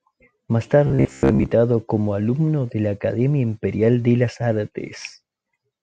Más tarde fue invitado como alumno de la Academia Imperial de las Artes.